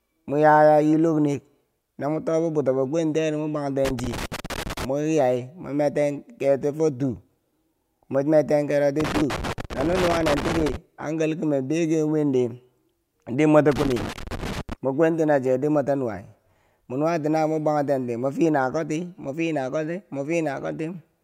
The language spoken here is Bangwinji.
mo ya, ya nyii lok niik no mwe to o biwutobo kweniyeri mwe bwangtenchi moki yai mertan kero tifo tu. u mwe merten keroti tu. u nano nuwanen tiri hankali kumeu begen windi dimweta kweni mwe kwentinache dii mwe ta nuwai mwe nuwati na chew mwe bwangtenti mwe finakoti mwe finakoti mwe finakoti